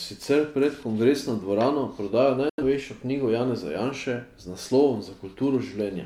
sicer pred kongresno dvorano prodaja najnovejšo knjigo Janeza Janše z naslovom Za kulturo življenja.